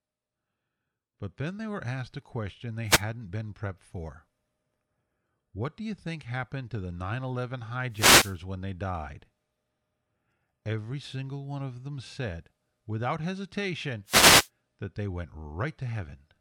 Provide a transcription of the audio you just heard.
But then they were asked a question they hadn't been prepped for. What do you think happened to the 9 11 hijackers when they died? Every single one of them said, without hesitation, that they went right to heaven.